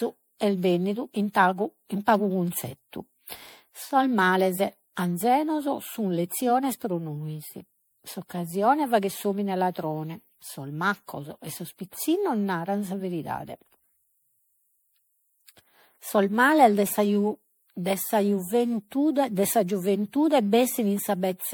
est bennidu in in pagu cunzettu, sos males anzenos sun leziones pro nois, s'occasione faghet s'omine ladrone, sos maccos e sos pizzinnos naran sa veridade, sos males de sa de sa de sa giuventude bessin in sa